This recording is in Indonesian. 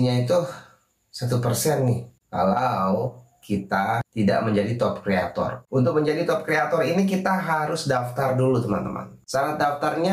itu satu persen nih. Kalau kita tidak menjadi top creator. Untuk menjadi top creator ini kita harus daftar dulu teman-teman. Syarat daftarnya